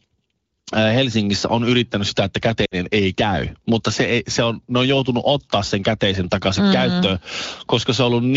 äh, Helsingissä on yrittänyt sitä, että käteinen ei käy, mutta se, ei, se on, ne on joutunut ottaa sen käteisen takaisin mm. käyttöön, koska se on ollut